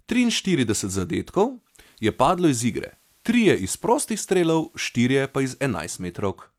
Triinštirideset zadetkov je padlo iz igre, trije iz prostih strelov, štirje pa iz enajstmetrovk.